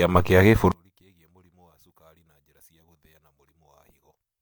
Kĩama kĩa kĩbũrũri kĩgie mũrimũ wa cukari na njĩra gũthĩa na mũrimũ wa higo.